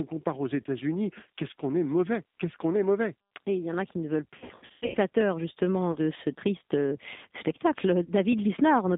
on compare aux États-Unis, qu'est-ce qu'on est mauvais Qu'est-ce qu'on est mauvais et il y en a qui ne veulent plus être spectateurs justement de ce triste euh, spectacle. David Lisnard,